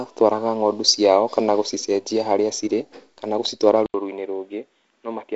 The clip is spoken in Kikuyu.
matwaraga ng'ondu ciao kana gũcicenjia harĩ cirĩ, kana gũcitwara rũruinĩ rũngĩ no